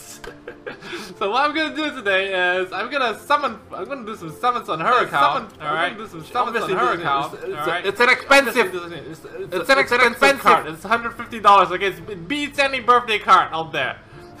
so what I'm gonna do today is I'm gonna summon. I'm gonna do some summons on her account. All right. She obviously doesn't. It's it's, it's an expensive. It's an expensive card. It's $150. Like it's, it beats any birthday card out there.